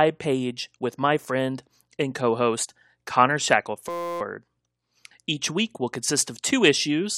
page, with my friend and co host, Connor Shackelford. Each week will consist of two issues